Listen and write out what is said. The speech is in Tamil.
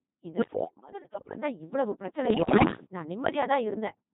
இந்த போன் வந்ததுக்கப்புறம் தான் இவ்வளவு பிரச்சனையும், நான் நிம்மதியா தான் இருந்தேன்.